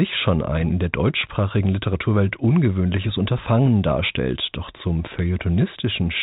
sich schon ein in der deutschsprachigen Literaturwelt ungewöhnliches Unterfangen darstellt. Doch zum feuilletonistischen